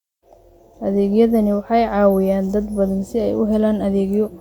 Adeegyadani waxay caawiyaan dad badan si ay u helaan adeegyo.